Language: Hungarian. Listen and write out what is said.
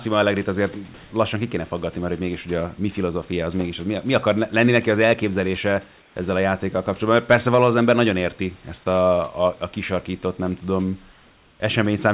Allegrit azért lassan ki kéne faggatni, mert hogy mégis ugye a mi filozófia az mégis, az mi, mi akar lenni neki az elképzelése ezzel a játékkal kapcsolatban. Mert persze valahol az ember nagyon érti ezt a, a, a kisarkított, nem tudom, eseményszám